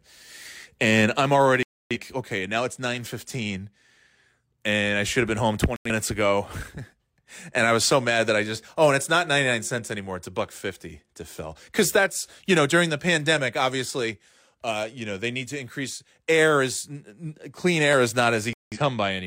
And I'm already like, okay, now it's 9:15 and I should have been home 20 minutes ago. and I was so mad that I just oh, and it's not 99 cents anymore. It's a buck 50 to fill. Cuz that's, you know, during the pandemic, obviously, uh, you know, they need to increase air is n- clean air is not as easy come by